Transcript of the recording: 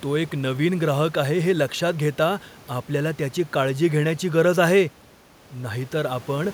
तो एक नवीन ग्राहक आहे हे लक्षात घेता, आपल्याला त्याची काळजी घेण्याची गरज आहे नाहीतर आपण